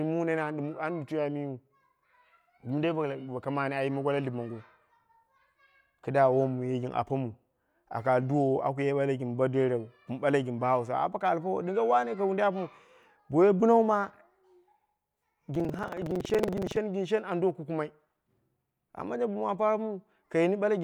mu nene an twi ayimiu dum dei ka mane ayim mongo la lip mongo. kida wo yu gin apomu, aka al duwuwo aku ye ɓala gin bo derau. min ɓala gin bo hausa. Amma boko alifa ɗinga wane ka dai apomai. Bo woi binau ma gin shen, gin shen, gin shen an do kukumai. Amma banje bo apara mu kai yini ɓala